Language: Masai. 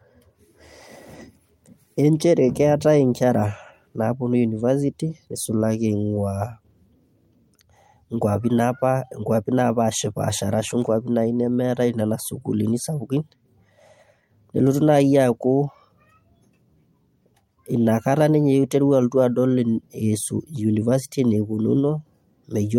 Eeh inchere keetae inkera naaponu university neisulaki eing'uaa inkwapi napaashipaasha arashu inkwapi naaji nemeetae nena sukuulini sapukin, nelotu naaji aaku inakata ninye eewuo adol university eneikununo, meyiolo